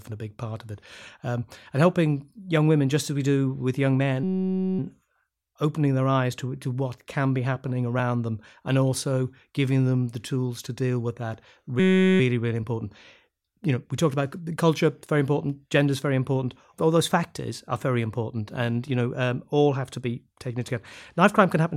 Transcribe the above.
often a big part of it, um, and helping young women just as we do with young men opening their eyes to, to what can be happening around them and also giving them the tools to deal with that really really important you know we talked about culture very important gender is very important all those factors are very important and you know um, all have to be taken into account knife crime can happen